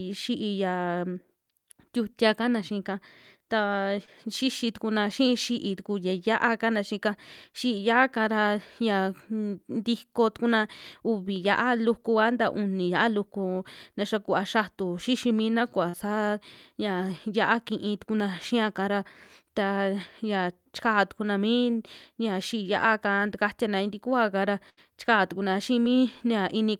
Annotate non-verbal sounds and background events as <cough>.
xi'í ya <hesitation> tiutia kana xiika taa xixi tukuna xii xi'í tuku ya ya'a kana xii ka, xi'í ya'aka ra ya ntiko tukuna uvi yia'a luku a nta uni yia'a luku taxia kuva xiatu xixi minto kuva saa ya yia'a kii tukuna xiaka ra taa ya chikaa tukuna mi ña xi'í ya'aka, takatiana i'i tikua'ka ra chika tukuna xii mi ya ini